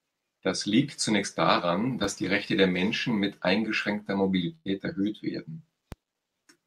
Das liegt zunächst daran, dass die Rechte der Menschen mit eingeschränkter Mobilität erhöht werden.